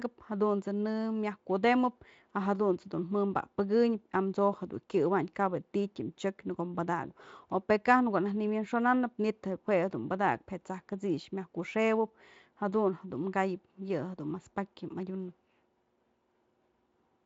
jadut's je në myaj kudemëp a jadunt's dun jën pa'apëkënyëp amso'o jedun kyawayn, kap je ti'i tyam chok ko'o dun padakëp o pë kaj konaj nywi'inxonanëp manytë je jue dun padakap je t'sajkësyx myaj ku xëwëp jadun jedun kayëp yë jedun mas pakya madyunëp.